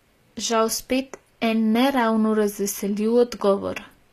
Žal spet en ne ravno razveseljiv odgovor ...